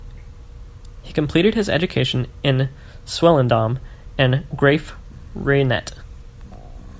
He completed his education in Swellendam and Graaff-Reinet.